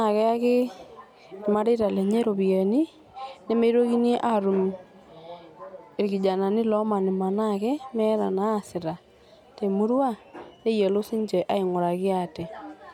naa keyaki irmareita leenye iropiyani nemeitokini atum irkijanani lomanimanaa ake meeta naasita te murua neyiolou sininche ainguraki ate